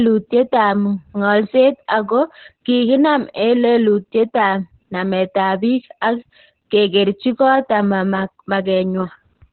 lelutyetab ng'alseet ako kikinaam en lelutyetab nameetab biik ak kekerchii koot ama makenywan